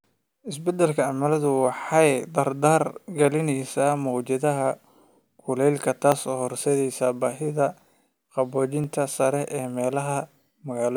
Isbeddelka cimiladu waxay dardar gelinaysaa mowjadaha kulaylka, taasoo horseedaysa baahida qaboojinta sare ee meelaha